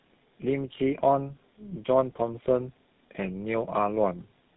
Lim Chee Onn John Thomson and Neo Ah Luan